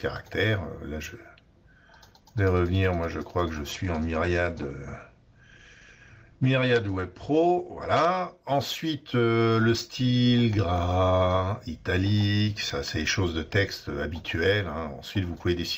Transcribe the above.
caractère. Euh, là, je vais revenir. Moi, je crois que je suis en myriade. Euh, Myriad Web Pro, voilà. Ensuite, euh, le style gras, italique, ça c'est les choses de texte habituelles. Hein. Ensuite, vous pouvez décider